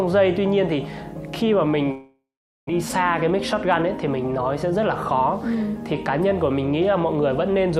không dây tuy nhiên thì khi mà mình đi xa cái mic shotgun ấy thì mình nói sẽ rất là khó ừ. thì cá nhân của mình nghĩ là mọi người vẫn nên